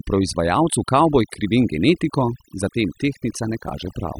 proizvajalcu kavbojk krivim genetiko, zatem tehtnica ne kaže prav.